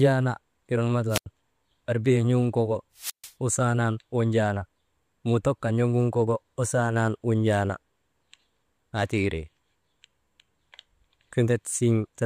unjaa na irnu masal erbiyek n̰oŋun koko usanan unjana motok kan n̰ogun koko usanan unjaana aa ti iri kendek siŋ